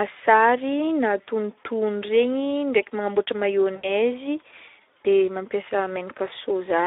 lasary na tognotogno regny ndraiky manaboatra mayonnaise de mampiasa menaka soja